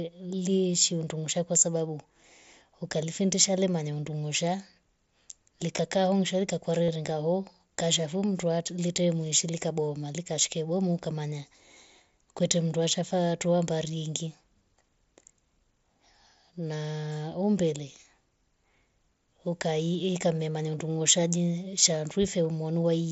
li shi nduingusha kwasababu ukalifundisha lemanyama ndungusha likaka hungisha utakwere ngahao ngasha vu mndwa litemeshwa lika boma likoshke bomoka manya kwetye mndwa shafaa twa mbaringi na umbere ukai eee kam memanya tungushadji shanduruve umoni wai